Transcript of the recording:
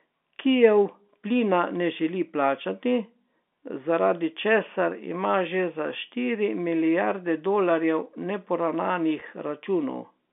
Kijev plina ne želi plačati, zaradi česar ima že za štiri milijarde dolarjev neporavnanih računov.